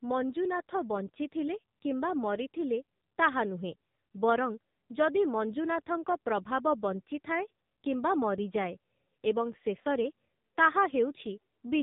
ମଞ୍ଜୁନାଥ ବଞ୍ଚିଥିଲେ କିମ୍ବା ମରିଥିଲେ ତାହା ନୁହେଁ, ବରଂ ଯଦି ମଞ୍ଜୁନାଥଙ୍କ ପ୍ରଭାବ ବଞ୍ଚିଥାଏ କିମ୍ବା ମରିଯାଏ, ଏବଂ ଶେଷରେ, ତାହା ହେଉଛି